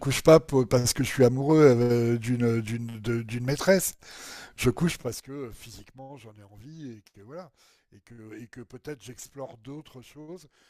couche pas pour- parce que je suis amoureux euh, d'une d'une de- d'une maîtresse. Je couche parce que euh, physiquement j'en ai envie et que voilà et que et que peut-être j'explore d'autres choses